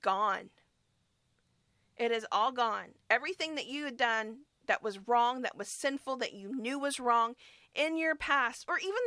gone. It is all gone. Everything that you had done that was wrong, that was sinful, that you knew was wrong in your past, or even